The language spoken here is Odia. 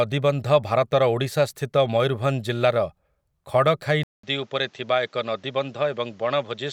ନଦୀବନ୍ଧ ଭାରତର ଓଡ଼ିଶାସ୍ଥିତ ମୟୂରଭଞ୍ଜ ଜିଲ୍ଲାର ଖଡ଼ଖାଇ ନଦୀ ଉପରେ ଥିବା ଏକ ନଦୀବନ୍ଧ ଏବଂ ବଣଭୋଜି